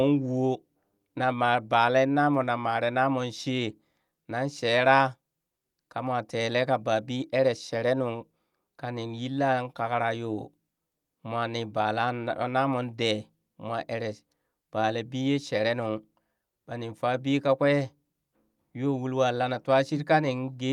moon wo na ma baleee na moo na mare namon shee nan sheera kamoo tele ka babi eree shenung kanin yila kakra yoo mwa nii balee nnnamoon dee mwa ere balebi yee shere nuŋ, ka nin fa bi kakwee yoo ulwa lana tuwa shit kanin gee